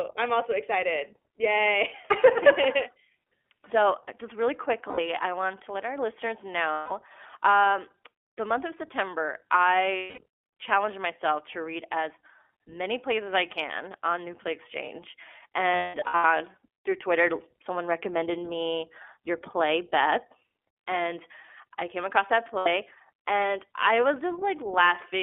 I'm also excited. Yay. so, just really quickly, I want to let our listeners know um, the month of September, I challenged myself to read as many plays as I can on New Play Exchange. And uh, through Twitter, someone recommended me your play, Beth. And I came across that play and I was just like laughing